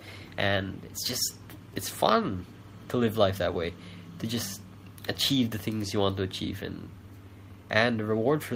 and it's just it's fun to live life that way to just achieve the things you want to achieve and and the reward for